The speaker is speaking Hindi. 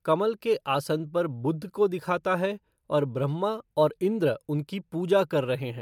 कमल के आसन पर बुद्ध को दिखाता है और ब्रह्मा और इँद्र उनकी पूजा कर रहे हैं।